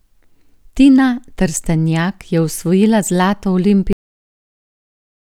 Tina Trstenjak je osvojila zlato olimpijsko